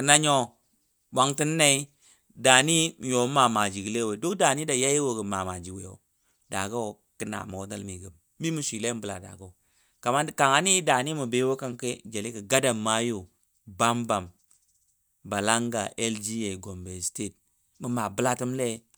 na nyo bwang tən nai. dani mə you mə maaji gə le woi dani ja yaiwo gən maa maaji woi to gə na mugo nelmi gəm mi mə swi lle bə dago kamar dani mə bewo kanki da jale gadamayo bambam Balanga L G A Gombe state nebni